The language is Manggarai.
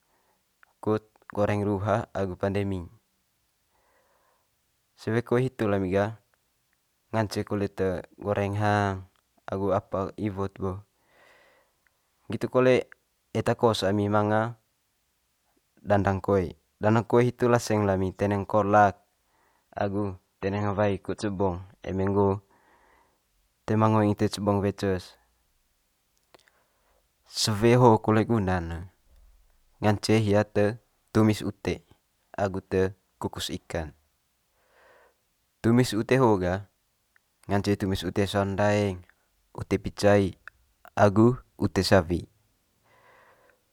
kut goreng ruha agu pande mi. Sewe koe hitu lami gah ngance kole te goreng hang agu apa iwot bo, nggitu kole eta kos ami manga dandang koe, dandang koe hitu lami laseng teneng kolak agu teneng wae kut cebong eme nggo toe ma ngoeng ite cebong wae ces. Sewe ho kole guna'n ne ngance hia te tumis ute agu te kukus ikan. Tumis ute ho gah ngance tumis ute saung ndaeng ute picai agu ute sawi.